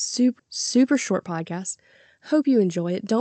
super, super short podcast. Hope you enjoy it. Don't